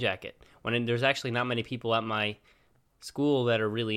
jacket? when there's actually not many people at my school that are really